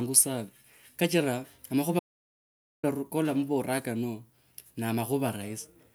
sana kachira amakhuva kolamuvora kano na amakhuva rahisi